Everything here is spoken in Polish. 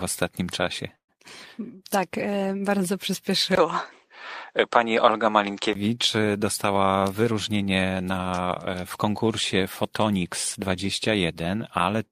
ostatnim czasie. Tak, e, bardzo przyspieszyło. E, pani Olga Malinkiewicz e, dostała wyróżnienie na, w konkursie Photonics 21, ale